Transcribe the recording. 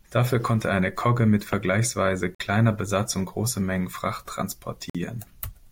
Dafür konnte eine Kogge mit vergleichsweise kleiner Besatzung große Mengen Fracht transportieren.